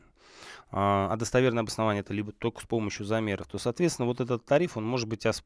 а, а достоверное обоснование это либо только с помощью замеров, то, соответственно, вот этот тариф, он может быть